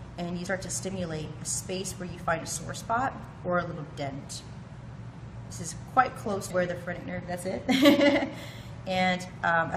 and you start to stimulate a space where you find a sore spot or a little dent. This is quite close where the phrenic nerve, that's it. and um, I,